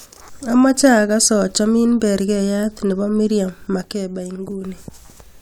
amoje agas achomin bergeiyat nwbo mirriam makeba inguni